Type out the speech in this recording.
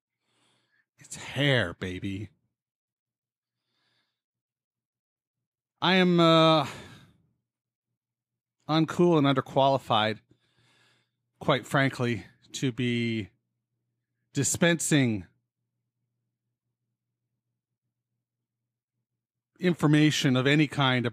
It's hair, baby. I am uh, uncool and underqualified, quite frankly, to be dispensing information of any kind